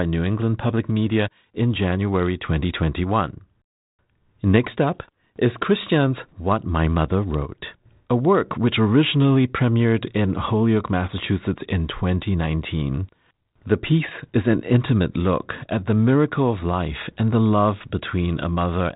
New England Public Media in January 2021. Next up is Christian's What My Mother Wrote, a work which originally premiered in Holyoke, Massachusetts in 2019, the piece is an intimate look at the miracle of life and the love between a mother